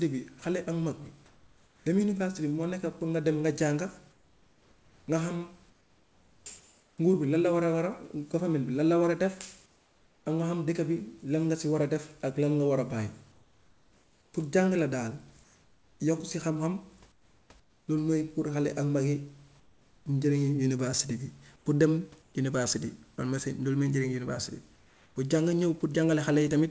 bi xale ak mag, dem university bi moo nekka pour nga dem nga jànga, nga xam nguur bi lan la war a waral, govern bi lan la war a def ak nga xam dëkk bi lan nga si war a def ak lan nga war a bàyyi. Pour jàng la daal, yokk si xam-xam loolu mooy pour xale ak mag yëpp njëriñu university bi, pour dem university loolu mooy seen loolu mooy njëriñu university. Pour jàng ñëw pour jàngale xale yi tamit